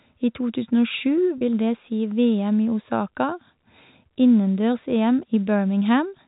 I 2007 vil det si VM i Osaka , innendørs-EM i Birmingham